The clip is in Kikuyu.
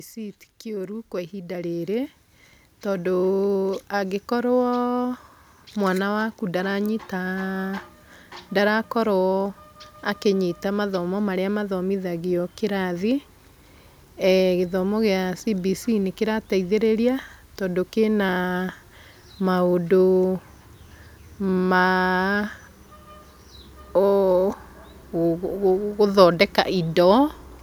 ti kĩũru kwa ihinda rĩrĩ tondũ angĩkorwo mwana waku ndaranyita ndarakorwo akĩnyita mathomo marĩa mathomithagia kĩrathi gĩthomo gĩa CBC nĩkĩrateithĩrĩria tondũ kĩna maũndũ ma gũthondeka indo